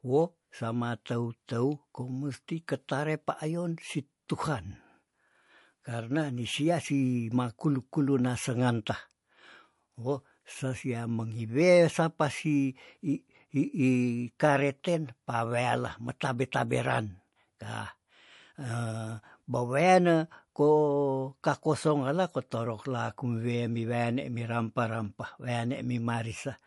Woh sama teu- teu kong musti ketarepa ayon situhan karna ni sia si makulu kuluna senganta woh sesia mengiwe sapa sih ih ih kareten pawealah metabe taberan ah baweane ko kakosong wala kotorok la kumewe miwene mirampa- rampa weane mimarisa